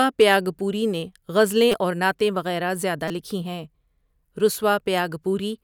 پیاگ پوری نے غزلیں اور نعتیں وٖٖغیرہ زیادہ لکھی ہیں رسوا پیاگ پوری